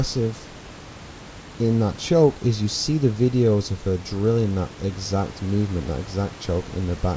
impressive in that choke is you see the videos of her drilling that exact movement, that exact choke in the back